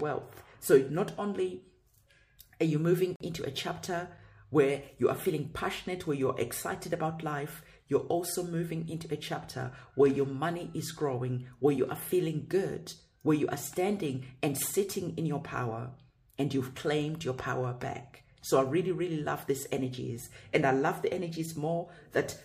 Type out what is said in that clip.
wealth. So not only are you moving into a chapter where you are feeling passionate, where you're excited about life? You're also moving into a chapter where your money is growing, where you are feeling good, where you are standing and sitting in your power, and you've claimed your power back. So I really, really love these energies. And I love the energies more that